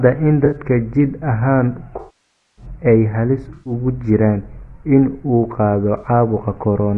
in dadka jidh ahaan ku ay halis ugu jiraan in uu qaado caabuqa corona.